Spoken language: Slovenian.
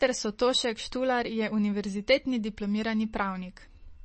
Sotošek Štular je univerzitetni diplomirani pravnik.